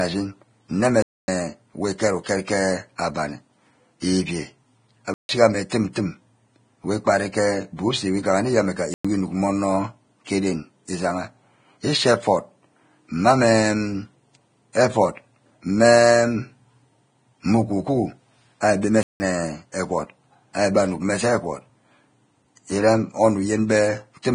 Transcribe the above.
onor ashin nne mme esene wu iket-uket ke abani evi-vai abbe ashinege tum-tum wu ikpere ke busi wu iganne inuck inuck inuck mme onor ke ren isagha eshi eford mme ame eford oku-ku abbe beh meg esene egwort, abbe beh anug sai egwort urem onor uyenbeh